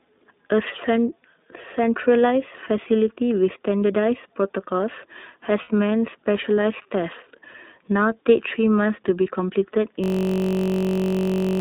A centralised facility with standardised protocols has meant specialised tests now take three months to be completed